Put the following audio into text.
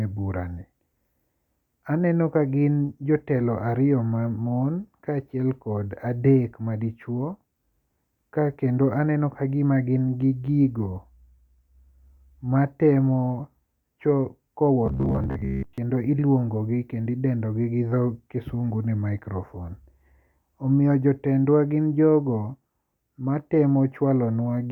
bura ni. Aneno ka gin jotelo ariyo ma mon ka achiel kod adek madichuo. Ka kendo aneno ka gima gin gi gigo matemo kowo duond gi kendo iluongo gi kendo idendo gi gi dho kisungu ni microphone. Omiyo jotendwa gin jogo matemo chwalonwa